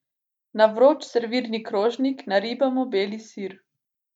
Na vroč servirni krožnik naribamo beli sir.